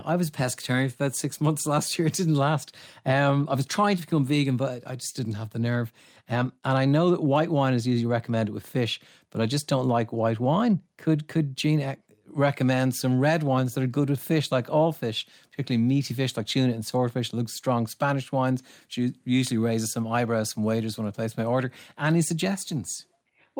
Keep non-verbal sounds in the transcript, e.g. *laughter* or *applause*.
I was a pescatarian for about six months *laughs* last year. It didn't last. Um, I was trying to become vegan, but I just didn't have the nerve. Um, and I know that white wine is usually recommended with fish, but I just don't like white wine. Could could Jean uh, recommend some red wines that are good with fish, like all fish, particularly meaty fish like tuna and swordfish, Looks strong Spanish wines, which usually raises some eyebrows from waiters when I place my order. Any suggestions?